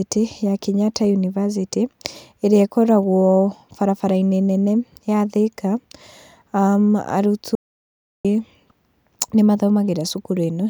ya Kenyatta university, ĩrĩa ĩkoragwo barabara-inĩ nene ya Thika, arutwo nĩmathomagĩra cukuru ĩno.